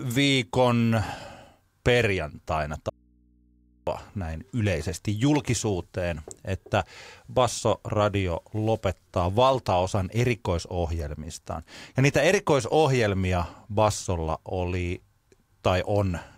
viikon perjantaina kertoa näin yleisesti julkisuuteen, että Basso Radio lopettaa valtaosan erikoisohjelmistaan. Ja niitä erikoisohjelmia Bassolla oli tai on